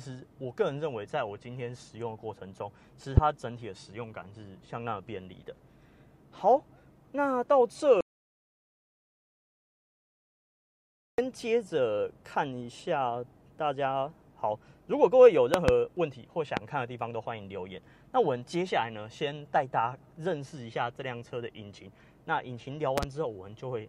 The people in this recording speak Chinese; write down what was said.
实我个人认为，在我今天使用的过程中，其实它整体的使用感是相当的便利的。好，那到这先接着看一下大家。好，如果各位有任何问题或想看的地方，都欢迎留言。那我们接下来呢，先带大家认识一下这辆车的引擎。那引擎聊完之后，我们就会